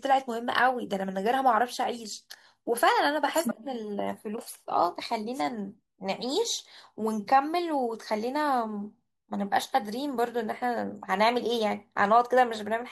طلعت مهمة قوي ده انا من غيرها ما اعرفش اعيش وفعلا انا بحس ان الفلوس اه تخلينا نعيش ونكمل وتخلينا م- ما نبقاش قادرين برضو ان احنا هنعمل ايه يعني هنقعد كده مش بنعمل